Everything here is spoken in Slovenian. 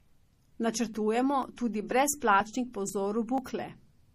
Načrtujemo tudi brezplačnik po vzoru Bukle.